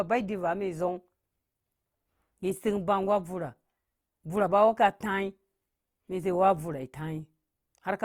ba idin vaa mɛn zɔng iseng ba nggu abvurha bvurha ba awu ka tãĩ mɛn zĩ wow a bvurha itãĩ har ka